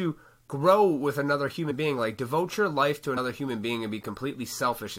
to grow with another human being like devote your life to another human being and be completely selfish